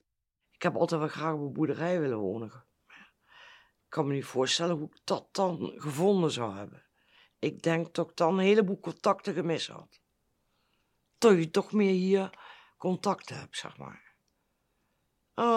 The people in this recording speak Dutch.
Ik heb altijd wel graag op een boerderij willen wonen. Ik kan me niet voorstellen hoe ik dat dan gevonden zou hebben. Ik denk dat ik dan een heleboel contacten gemist had. Dat je toch meer hier contacten hebt, zeg maar.